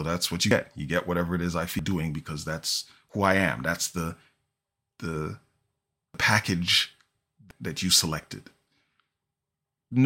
that's what you get. You get whatever it is I feel doing because that's who I am. That's the the package that you selected.